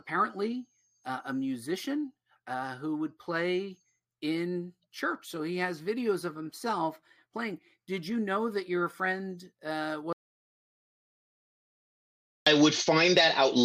apparently, uh, a musician uh, who would play in church. So he has videos of himself playing. Did you know that your friend uh, was I would find that out